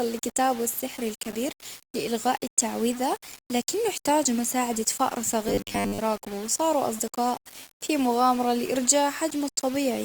لكتابه السحري الكبير لإلغاء التعويذة، لكن يحتاج مساعدة فأر صغير كان يراقبه، وصاروا أصدقاء في مغامرة لإرجاع حجمه الطبيعي.